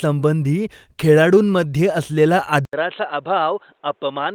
निर्णयांसंबंधी खेळाडूंमध्ये असलेला आदराचा अभाव अपमानकारक